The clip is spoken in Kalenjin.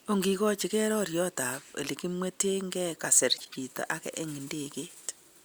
Onkikochinge roryot tab elekimwetenke, kasir chito age eng idegeit.